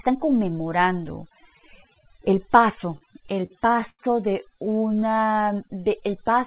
están conmemorando el paso, el paso de una, el